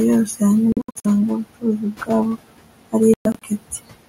yose hanyuma nsanga ubucuruzi bwabo ari racket